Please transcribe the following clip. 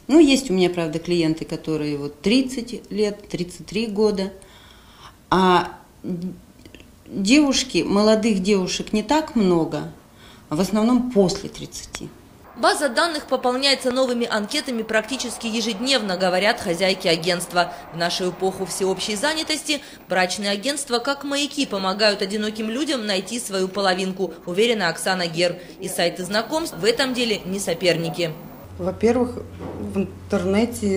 Ну, есть у меня, правда, клиенты, которые вот 30 лет, 33 года. А девушки, молодых девушек не так много, в основном после 30. База данных пополняется новыми анкетами практически ежедневно, говорят хозяйки агентства. В нашу эпоху всеобщей занятости брачные агентства как маяки помогают одиноким людям найти свою половинку, уверена Оксана Гер. И сайты знакомств в этом деле не соперники. Во-первых, в интернете